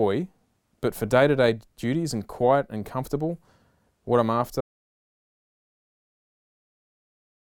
toy, but for day to day duties and quiet and comfortable, what I'm after,